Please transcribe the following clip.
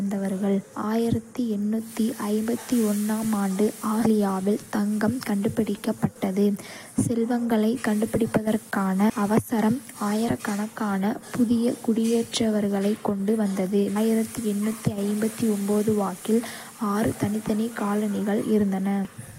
சேர்ந்தவர்கள். ஆம் ஆண்டு ஆஸ்திரேலியாவில் தங்கம் கண்டுபிடிக்கப்பட்டது. செல்வங்களைக் கண்டுபிடிப்பதற்கான அவசரம் ஆயிரக்கணக்கான புதிய குடியேறியவர்களைக் கொண்டு வந்தது, 1859 வாக்கில், ஆறு தனித்தனி காலனிகள் இருந்தன.